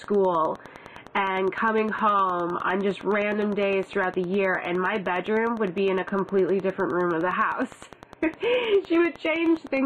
school and coming home on just random days throughout the year, and my bedroom would be in a completely different room of the house. she would change things